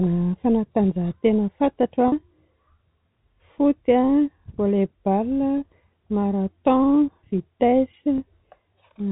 fanatanjahan-tena fantatro a: foot a, volley bal a, marathon, vitesse,